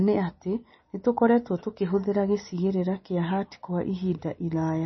nĩ atĩ, nĩ tũkoretwo tũkĩhũthĩra gĩcigĩrĩra kĩa Hart kwa ihinda iraya".,